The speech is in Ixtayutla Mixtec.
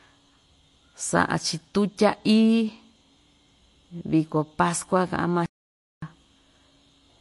sa'a‑chi tutya ií, viko paskua ka'an maa‑chi